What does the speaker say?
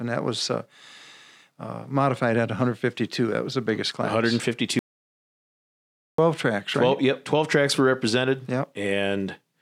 and that was uh, uh, modified at 152. That was the biggest class. 152 12 tracks, right? 12, yep. 12 tracks were represented. Yep. And,